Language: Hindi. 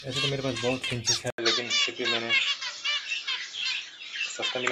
ऐसे तो मेरे पास बहुत फिंचेस है लेकिन फिर भी मैंने सस्ता मिला